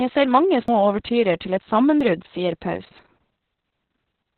Jeg ser mange små ouverturer til et sammenbrudd, sier Paus.